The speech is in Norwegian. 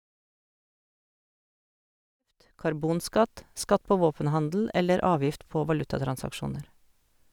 Det gjelder flyavgift, karbonskatt, skatt på våpenhandel eller avgift på valutatransaksjoner.